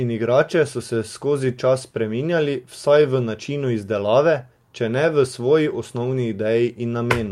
in igrače so se skozi čas spreminjali, vsaj v načinu izdelave, če ne v svoji osnovni ideji in namenu.